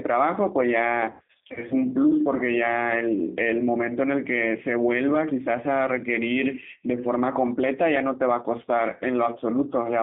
teletrabajo, pues ya es un plus porque ya el, el momento en el que se vuelva quizás a requerir de forma completa ya no te va a costar en lo absoluto, ya